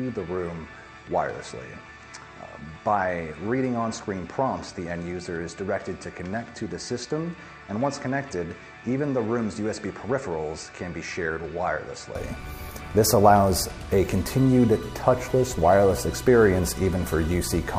the room wirelessly. By reading on-screen prompts, the end user is directed to connect to the system, and once connected, even the room's USB peripherals can be shared wirelessly. This allows a continued touchless wireless experience even for UC